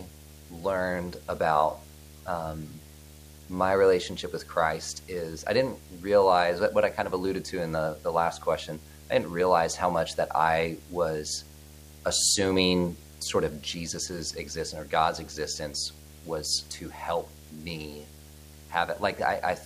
learned about um, my relationship with Christ is I didn't realize what, what I kind of alluded to in the, the last question. I didn't realize how much that I was assuming sort of Jesus's existence or God's existence was to help me have it. Like I, I